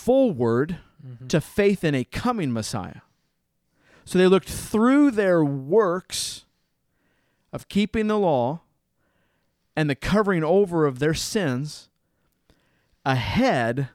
forward mm-hmm. to faith in a coming Messiah. So they looked through their works of keeping the law and the covering over of their sins ahead